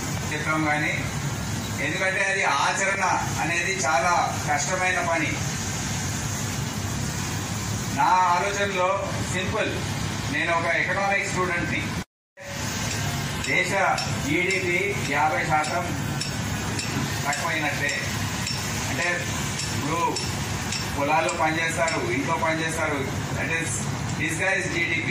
చెప్పాం కానీ ఎందుకంటే అది ఆచరణ అనేది చాలా కష్టమైన పని నా ఆలోచనలో సింపుల్ నేను ఒక ఎకనామిక్ స్టూడెంట్ని దేశ జీడిపి యాభై శాతం తక్కువైనట్టే అంటే ఇప్పుడు పొలాలు పనిచేస్తారు ఇంట్లో పనిచేస్తారు అంటే డిస్గైజ్ జీడిపి